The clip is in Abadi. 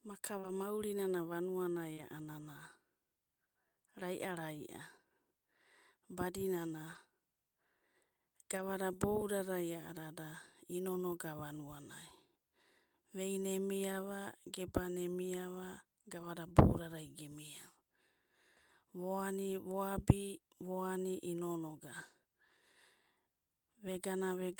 Makava maurina vanuanai a'anana, rai'a rai'a badinana, gavada ibaidadai 'anana inonoga vanuanai vei'na emiava, gebana emiava, gavada ibaidada gemiava, voani, voabi, voani inonoga, vegana